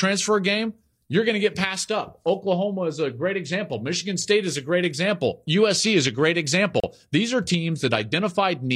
transfer game, you're going to get passed up. Oklahoma is a great example. Michigan State is a great example. USC is a great example. These are teams that identified